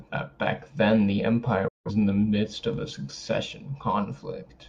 that back then the empire in the midst of a succession conflict.